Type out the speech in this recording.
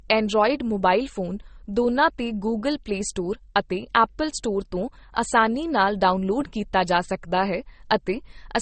Android smart phone ਦੋਨਾਂ ਤੇ Google play store ਅਤੇ ਐਪਲ ਸਟੋਰ ਤੋਂ ਅਸਾਨੀ ਨਾਲ ਡਾਉਨਲੋਡ ਕੀਤਾ ਜਾ ਸਕਦਾ ਹੈ ਅਤੇ